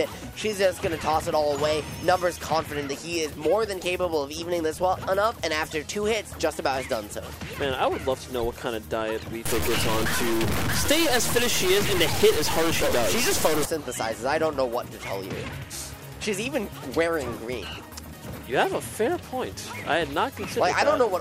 it. She's just going to toss it all away. Numbers confident that he is more than capable of evening this well enough, and after two hits, just about has done so. Man, I would love to know what kind of diet Wii Fit gets on to stay as fit as she is and to hit as hard as she does. She just photosynthesizes. I don't know what to tell you. She's even wearing green. You have a fair point. I had not considered. Like, I don't know what